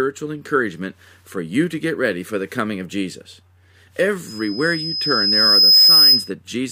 spiritual encouragement for you to get ready for the coming of Jesus. Everywhere you turn, there are the signs that Jesus